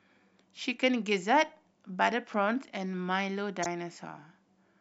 Chicken Gizzard butter prawns and Milo Dinosaur